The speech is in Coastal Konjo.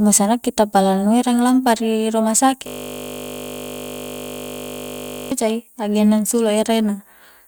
sanna ki tappa la nu erang lampa ri rumah saki' poca'-poca' i hakgenna ansulu ere na